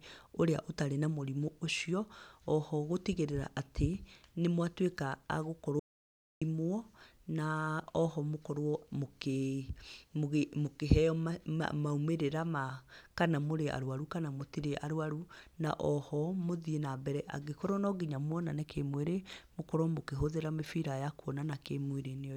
ũrĩa ũtarĩ na mũrimũ ũcio. Oho gũtigĩrĩra atĩ nĩ mwatuĩka a gũtuĩka gũthimwo, na oho mũkorwo mũkĩheyo maumirĩra ma kana mũrĩ arwaru kana mũtirĩ arwaru, na oho mũthiĩ na mbere na nonginya mwonane kĩmwĩrĩ, mũkorwo mũkĩhũthĩra mĩbira ya kuonana kĩmwĩrĩ nĩyo